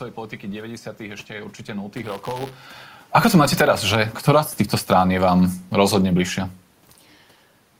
politiky 90. ešte aj určite 0. rokov. Ako to máte teraz, že ktorá z týchto strán je vám rozhodne bližšia?